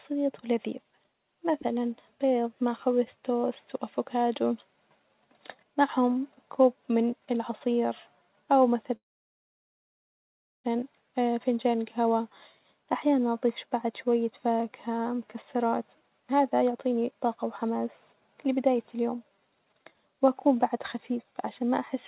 بسيط ولذيذ مثلا، بيض مع خبز توست وأفوكادو معهم كوب من العصير، أو مثلا فنجان جهوة أحيانا نظيف بعد شوية فاكهة مكسرات هذا يعطيني طاقة وحماس لبداية اليوم وأكون بعد خفيف عشان ما أحس